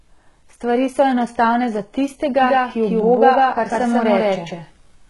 Stvari so enostavne za tistega, ki uboga, kar se mu reče.